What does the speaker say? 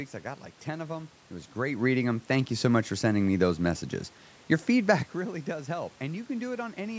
week's. I got like 10 of them. It was great reading them. Thank you so much for sending me those messages. Your feedback really does help, and you can do it on any